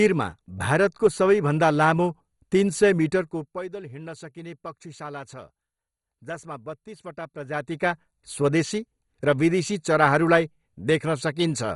भारतको सबैभन्दा लामो तिन सय मिटरको पैदल हिँड्न सकिने पक्षीशाल छ जसमा बत्तिसवटा प्रजातिका स्वदेशी र विदेशी चराहरूलाई देख्न सकिन्छ।